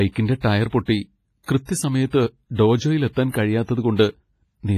ബൈക്കിന്റെ ടയർ പൊട്ടി കൃത്യസമയത്ത് ഡോജോയിൽ എത്താൻ കഴിയാത്തതു കൊണ്ട്